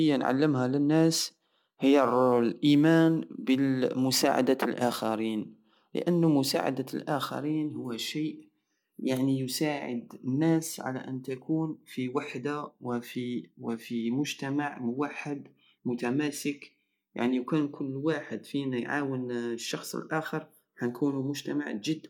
نعلمها لناس هي الايمان بمساعدة الاخرين لانو مساعدة الاخرين هو شيء يعني يساعد الناس على ان تكون غي وحدة وفي مجتمع موحد ومتماسك يعني وكان كل واحد فينا يعاون شخص اخر حنكونو مجتمع جد